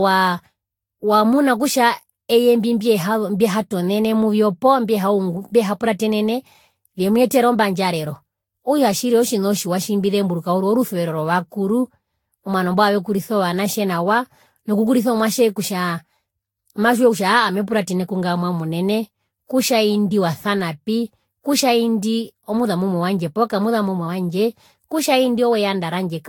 waa wamuna kutja eye imbi mbehatonene poo mbyehaungurire poo mbyehapuratenene vyemuyetera ombandjarero okutja tjiri ootjina otjiwa tjimbizemburuka uriri orusuvero rovakuru omwano mbwavekurisa ovanatje nawa nokukurisa omwatje kutja matjiwe kutja aa mepuratene kungamwa munene kutja indi wasanapi kutja indi omuzamumwe wandje poo kamuzamumwe wandje kutja indi oweyanda randje